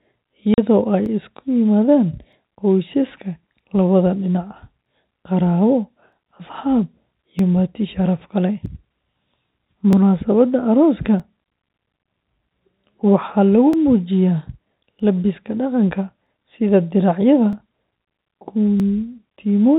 iyadoo ay isugu yimaadaan qoysaska labada dhinac, qaraabo, asxaab iyo marti sharaf kale. Munaasabadda arooska waxaa lagu muujiyaa labiska dhaqanka, sida diracyada, guntimooyinka,